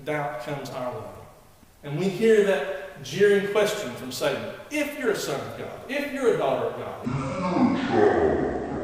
doubt comes our way and we hear that jeering question from Satan, if you're a son of God, if you're a daughter of God, if you're a child of